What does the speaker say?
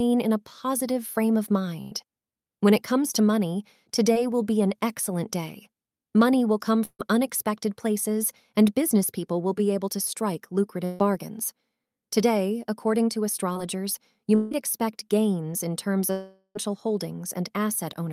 in a positive frame of mind. When it comes to money, today will be an excellent day. Money will come from unexpected places, and business people will be able to strike lucrative bargains. Today, according to astrologers, you expect gains in terms of financial holdings and asset